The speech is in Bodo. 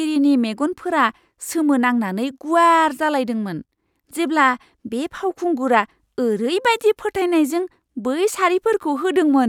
मेगनफोरा सोमोनांनानै गुवार जालायदोंमोन, जेब्ला बे फावखुंगुरा ओरैबायदि फोथायनायजों बै सारिफोरखौ होदोंमोन।